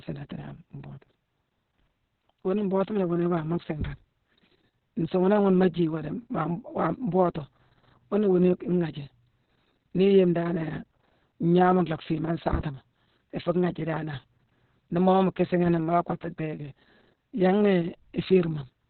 nsiinati dan mbootu. Wuune mbootuma wuune waama nsiinrane. Nsuughune nangh ghune maa jééwoo maa- mbo-waam-mbootu ghuna wuune ighaaji. Ni iyéme danane ngnaawuma nlhaa fééme an saatama, ifuu ghaaji danane. Nii moo mu kiisighi ni; mu la kottu dhii yicki yangh néé iféérimaanime.